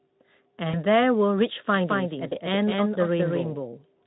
and there were rich findings at the end of the rainbow